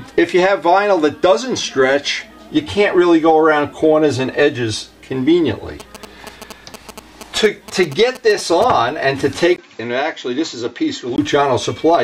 if you have vinyl that doesn't stretch, you can't really go around corners and edges conveniently. To, to get this on and to take, and actually this is a piece for Luciano Supply,